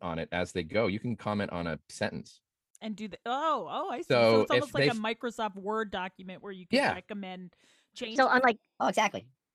on it as they go. You can comment on a sentence and do the oh oh I see. So, so it's almost like a Microsoft Word document where you can yeah. recommend changes. So unlike oh exactly,